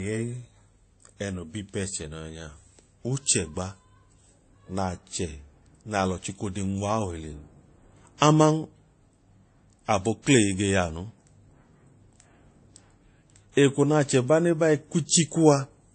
ẹẹnoo bii pẹchẹ no yọnyaa, ochẹgba l'achẹ na lọ chiko de nwaa ohile aman abọokleyi ge y'aanu. Eko n'achẹ ba ne bai kuchi kuwa